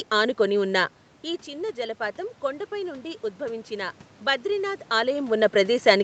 ఆనుకుని ఉన్న ఈ చిన్న జలపాతం కొండ పైనుండి ఉద్భవించి బద్రీనాథ్ ఆలయం ఉన్న ప్రదేశానికి